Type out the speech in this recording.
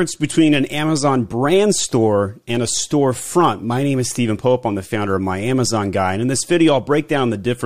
between an Amazon brand store and a storefront? My name is Steven Pope. I'm the founder of My Amazon Guy. And in this video, I'll break down the